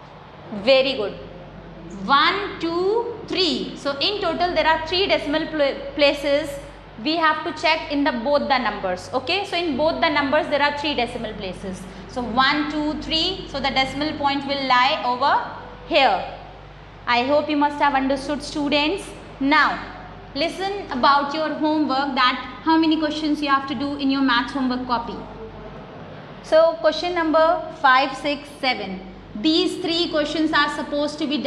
Very good one two three so in total there are three decimal places we have to check in the both the numbers okay so in both the numbers there are three decimal places so one two three so the decimal point will lie over here i hope you must have understood students now listen about your homework that how many questions you have to do in your math homework copy so question number five, six, seven. these three questions are supposed to be